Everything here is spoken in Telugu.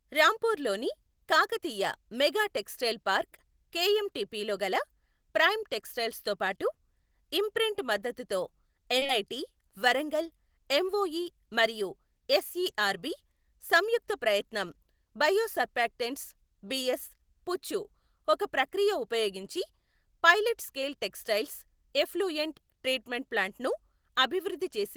రాంపూర్లోని కాకతీయ మెగా టెక్స్టైల్ పార్క్ కెఎంటిపిలో గల ప్రైమ్ టెక్స్టైల్స్తో పాటు ఇమ్ప్రింట్ మద్దతుతో ఎన్ఐటీ వరంగల్ ఎంఓఈ మరియు ఎస్ఈఆర్బి సంయుక్త ప్రయత్నం బయోసర్ఫ్యాక్టెంట్స్ బిఎస్, పుచ్చు ఒక ప్రక్రియ ఉపయోగించి pilot scale textile effluent treatment ప్లాంట్ను అభివృద్ధి